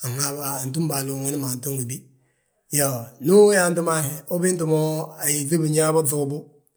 Anhabi antúm bàa alungini ma, anto ngi bi. Iyoo, ndu uyaanti mo a he ubiinte ayíŧi binyaa bo ŧuubu,